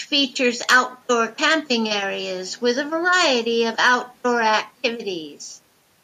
features outdoor camping areas with a variety of outdoor activities.